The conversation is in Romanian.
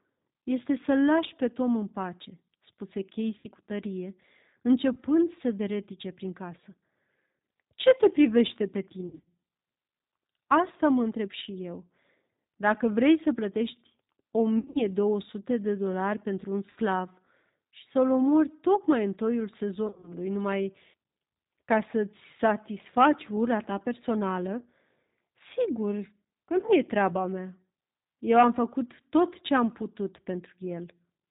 este să-l lași pe Tom în pace, spuse Casey cu tărie, începând să deretice prin casă. Ce te privește pe tine? Asta mă întreb și eu. Dacă vrei să plătești 1200 de dolari pentru un sclav și să-l omori tocmai în toiul sezonului, numai ca să-ți satisfaci ura ta personală, sigur că nu e treaba mea. Eu am făcut tot ce am putut pentru el.